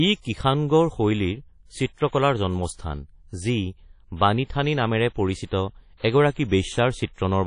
ই কিষাণগড় শৈলীৰ চিত্ৰকলাৰ জন্মস্থান, যি বাণী থানী নামেৰে পৰিচিত এগৰাকী বেশ্যাৰ চিত্ৰণৰ